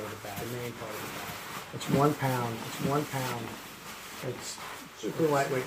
the main part of the bag. It's one pound. It's super lightweight